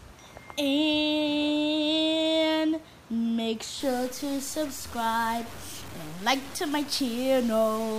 And make sure to subscribe and like to my channel.